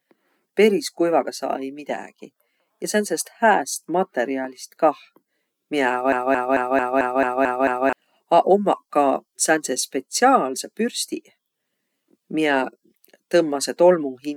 Peris kuivaga saa-i midägiq. Ja sääntsest hääst matõrjalist kah, miä Aq ommaq ka sääntseq spetsiaalseq pürstiq, miä tõmmasõq tolmu